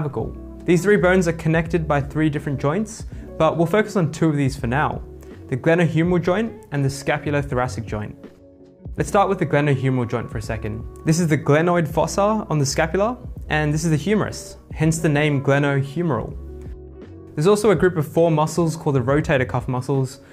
clavicle. These three bones are connected by three different joints, but we'll focus on two of these for now, the glenohumeral joint and the scapulothoracic joint. Let's start with the glenohumeral joint for a second. This is the glenoid fossa on the scapula, and this is the humerus, hence the name glenohumeral. There's also a group of four muscles called the rotator cuff muscles,